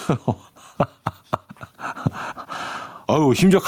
아유, 심지어